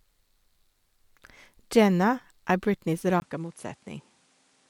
- Jenna er Britneys rake motsetning.